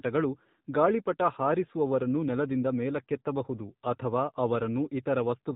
ಗಾಳಿಪಟ ಹಾರಿಸುವವರನ್ನು ನೆಲದಿಂದ ಮೇಲಕ್ಕೆತ್ತಬಹುದು ಅಥವಾ ಅವರನ್ನು ಇತರ